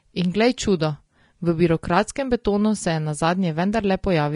In glej čudo, v birokratskem betonu se je nazadnje vendarle pojavila